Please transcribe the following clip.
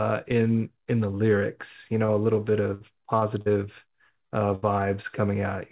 uh, in in the lyrics. You know, a little bit of positive uh, vibes coming out.